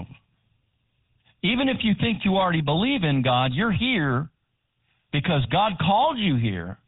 Even if you think you already believe in God, you're here because God called you here